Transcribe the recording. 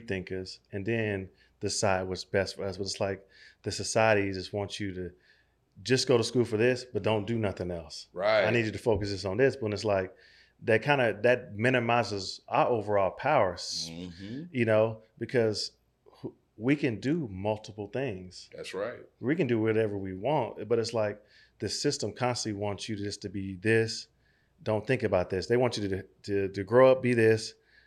thinkers and then decide what's best for us. But it's like the society just wants you to just go to school for this, but don't do nothing else. Right. I need you to focus this on this. But it's like that kind of that minimizes our overall powers, mm-hmm. you know, because we can do multiple things. That's right. We can do whatever we want, but it's like the system constantly wants you just to be this, don't think about this. They want you to to, to grow up, be this,